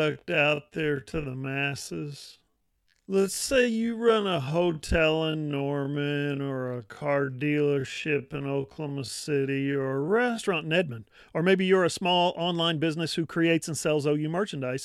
out there to the masses? Let's say you run a hotel in Norman or a car dealership in Oklahoma City or a restaurant in Edmond, or maybe you're a small online business who creates and sells OU merchandise